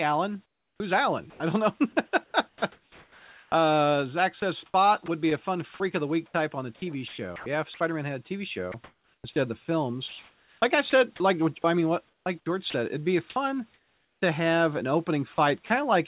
Alan, who's Alan? I don't know." Uh, Zach says Spot would be a fun freak of the week type on a TV show. Yeah, if Spider Man had a TV show instead of the films, like I said, like I mean, what like George said, it'd be fun to have an opening fight, kind of like